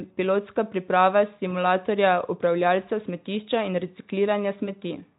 pilotska priprava simulatorja upravljalca smetišča in recikliranja smeti.